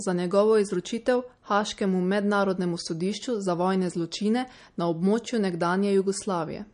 za njegovo izročitev haaškemu Mednarodnemu sodišču za vojne zločine na območju nekdanje Jugoslavije.